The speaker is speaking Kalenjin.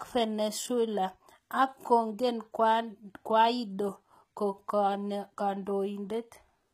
Venezuela ak kongen Guaido ko kandoindet.